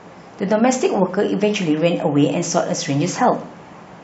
the domestic worker eventually ran away and sought a stranger's help